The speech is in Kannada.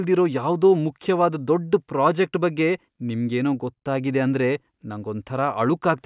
ಯಾವ್ದೋ ಮುಖ್ಯವಾದ್ ದೊಡ್ಡ್ ಪ್ರಾಜೆಕ್ಟ್ ಬಗ್ಗೆ ನಿಮ್ಗೇನೋ ಗೊತ್ತಾಗಿದೆ ಅಂದ್ರೆ ನಂಗೊಂಥರ ಅಳುಕಾಗ್ತಿದೆ.